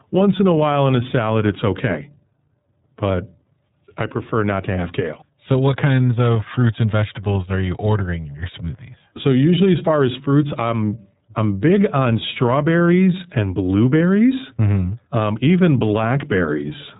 Once in a while in a salad, it's okay. But I prefer not to have kale. So, what kinds of fruits and vegetables are you ordering in your smoothies? So, usually, as far as fruits, I'm I'm big on strawberries and blueberries, mm-hmm. um, even blackberries.